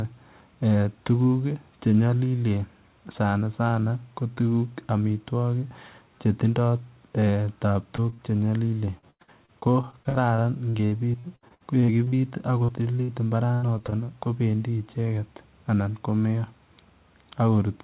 tuguuk che nyalilen Sana sana ko amitwagiik che tindoo taptook che nyalilen ko kararan ingebíit ko yekibiit ii mbaran notoon kobendii ichegeet anan ko meyaa akorut